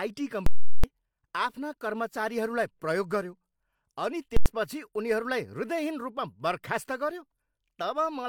IT कम्पनीले आफ्ना कर्मचारीहरूलाई प्रयोग गऱ्यो अनि त्यसपछि उनीहरूलाई हृदयहीन रूपमा बर्खास्त गऱ्यो तब मलाई